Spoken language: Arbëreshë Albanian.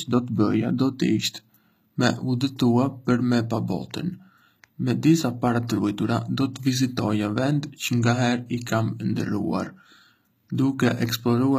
çë do të bëja do të ishte me udhëtue për me pa botën. Me disa para të ruajtura, do të vizitoja vende çë ngaherë i kam ëndërruar, duke eksploruar